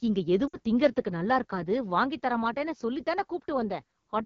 இங்க எதுவும் திங்கறதுக்கு நல்லாருக்காது, வாங்கித் தரமாட்டேன்னு சொல்லித்தான கூப்ட்டுவந்தேன்?